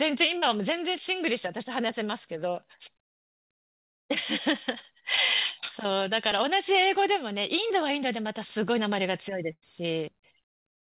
全然、今はもう全然シングリッシュ私話せますけど。そう。だから同じ英語でもね、インドはインドでまたすごい訛りが強いですし。